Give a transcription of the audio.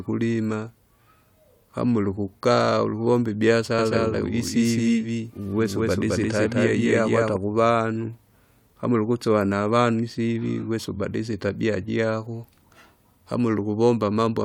ukulima, kama ulikukaa, ulukuvomba ibiasala uisivi, uwesa ubadilise itabia ata kuvanu. kama ulikusova navanu isivi, uwesa ubadilishe itabia jiako, kama ulikuvomba amambo